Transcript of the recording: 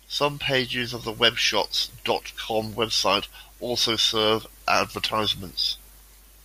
Some pages of the webshots dot com website also serve advertisements.